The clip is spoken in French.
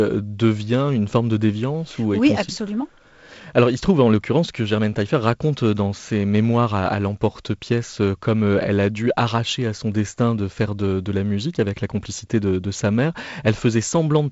euh, devient une forme de déviance ou oui, absolument. Alors, il se trouve en l'occurrence que Germaine Taillefer raconte euh, dans ses mémoires à, l'emporte-pièce euh, comme euh, elle a dû arracher à son destin de faire de, la musique avec la complicité de, sa mère. Elle faisait semblant de